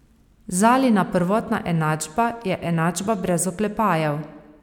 Zalina prvotna enačba je enačba brez oklepajev.